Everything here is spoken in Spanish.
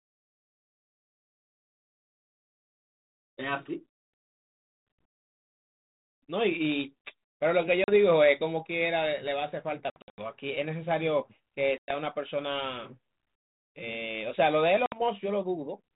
Es así. No, y, y- pero lo que yo digo es, como quiera, le, le va a hacer falta todo. Aquí es necesario que una persona, eh, o sea, lo de Elon Musk yo lo dudo,